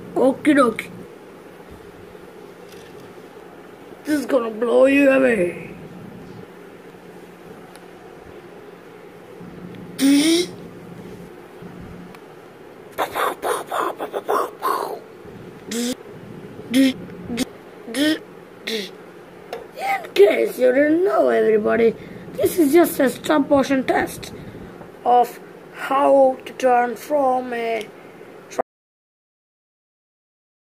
Okie dokie. This is gonna blow you away. In case you didn't know everybody, this is just a stop motion test of how to transform a